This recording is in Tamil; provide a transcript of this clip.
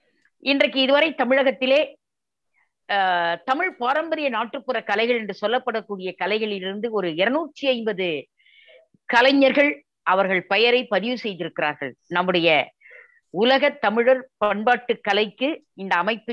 இன்றைக்கு இதுவரை தமிழகத்திலே தமிழ் பாரம்பரிய நாட்டுப்புற கலைகள் என்று சொல்லப்படக்கூடிய கலைகளிலிருந்து ஒரு இருநூற்றி ஐம்பது கலைஞர்கள் அவர்கள் பெயரை பதிவு செய்திருக்கிறார்கள் நம்முடைய உலக தமிழர் பண்பாட்டு கலைக்கு இந்த அமைப்பிலே